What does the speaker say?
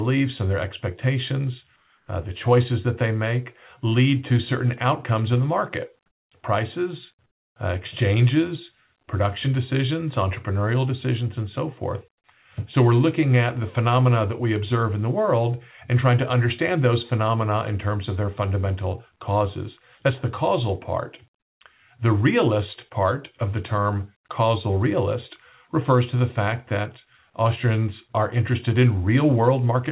beliefs and their expectations, uh, the choices that they make lead to certain outcomes in the market prices, uh, exchanges, production decisions, entrepreneurial decisions, and so forth. So we're looking at the phenomena that we observe in the world and trying to understand those phenomena in terms of their fundamental causes. That's the causal part. The realist part of the term causal realist refers to the fact that Austrians are interested in real world market